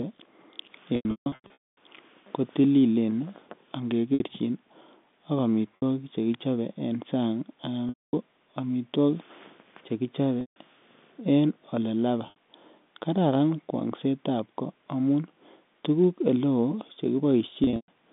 en go ko tililen ii ingegerchin ak omitwokik che kichobe en sang' anan ko omitwokik che kichobe en ole lapai. Kararan kwongsetab go amun tuguk ele oo che kiboishen